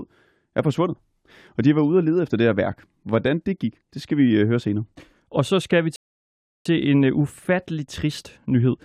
er forsvundet. Og de har været ude og lede efter det her værk. Hvordan det gik, det skal vi øh, høre senere. Og så skal vi til en øh, ufattelig trist nyhed.